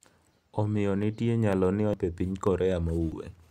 Omiyo nitie nyalo mar ni e piny Korea ma Ugwe.